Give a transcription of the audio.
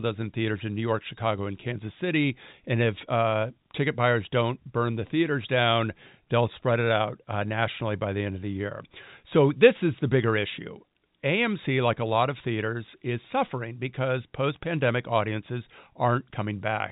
dozen theaters in New York, Chicago, and Kansas City. And if uh, ticket buyers don't burn the theaters down, they'll spread it out uh, nationally by the end of the year. So, this is the bigger issue. AMC, like a lot of theaters, is suffering because post pandemic audiences aren't coming back.